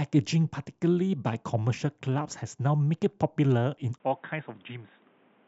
packaging particularly by commercial clubs has now make it popular in all kinds of gyms